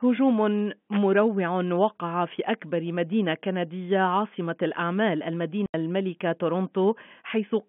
هجوم مروع وقع في اكبر مدينه كنديه عاصمه الاعمال المدينه الملكه تورونتو حيث